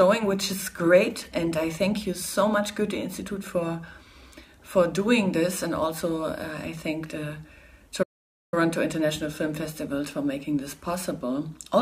showing, which is great. And I thank you so much, Goethe Institute, for for doing this, and also uh, I thank the Toronto International Film Festival for making this possible.